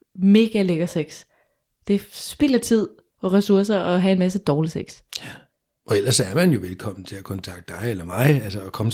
mega lækker sex. Det spilder tid og ressourcer at have en masse dårlig sex. Ja. Og ellers er man jo velkommen til at kontakte dig eller mig, altså at komme